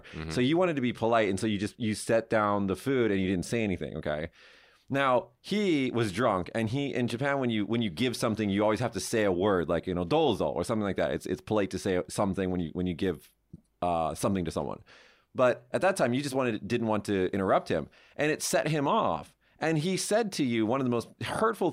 mm-hmm. so you wanted to be polite, and so you just you set down the food and you didn't say anything. Okay. Now he was drunk, and he in Japan when you when you give something, you always have to say a word like you know dozo or something like that. It's it's polite to say something when you when you give uh, something to someone. But at that time, you just wanted didn't want to interrupt him, and it set him off. And he said to you one of the most hurtful